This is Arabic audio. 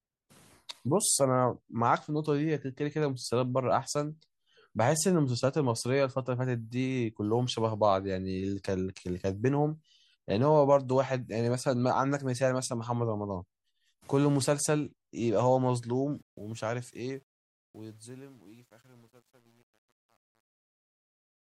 بص انا معاك في النقطه دي كده كده المسلسلات بره احسن بحس ان المسلسلات المصريه الفتره اللي فاتت دي كلهم شبه بعض يعني اللي كان- اللي كاتبينهم يعني هو برضو واحد يعني مثلا ما- عندك مثال مثلا محمد رمضان كل مسلسل يبقى هو مظلوم ومش عارف ايه ويتظلم ويجي في اخر المسلسل يجيب هياخد حقه وكده